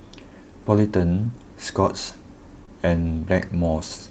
Polident Scott's and Blackmores